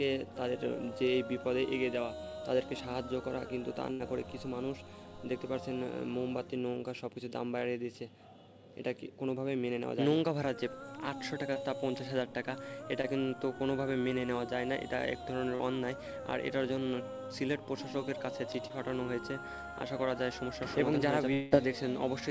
তাদের যে বিপদে এগিয়ে যাওয়া তাদেরকে সাহায্য করা কিন্তু তা না করে কিছু মানুষ দেখতে পাচ্ছেন মোমবাতি নৌকা সব কিছু দাম বাড়িয়ে দিয়েছে এটা কোনোভাবে মেনে নেওয়া যায় নৌকা ভাড়া যে আটশো টাকার তা পঞ্চাশ হাজার টাকা এটা কিন্তু কোনোভাবে মেনে নেওয়া যায় না এটা এক ধরনের অন্যায় আর এটার জন্য সিলেট প্রশাসকের কাছে চিঠি পাঠানো হয়েছে আশা করা যায় সমস্যার এবং যারা ভিডিওটা দেখছেন অবশ্যই